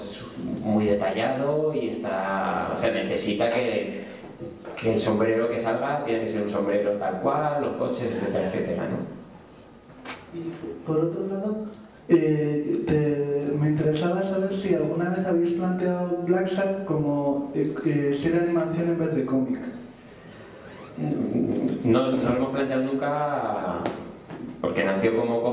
es muy detallado y está, o sea, necesita que, que el sombrero que salga tiene que ser un sombrero tal cual, los coches, etcétera, etcétera, Y por otro lado, eh, me interesaba saber si alguna vez habéis planteado Black Sat como eh, ser animación en vez de cómic. Mm, no, lo hemos planteado nunca porque nació como